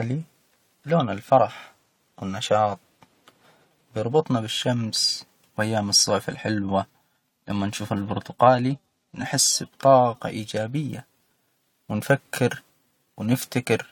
لون الفرح والنشاط، يربطنا بالشمس، وأيام الصيف الحلوة، لما نشوف البرتقالي نحس بطاقة إيجابية، ونفكر ونفتكر